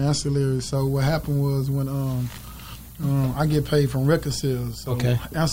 ancillaries. So what happened was when um um, I get paid from record sales. So okay.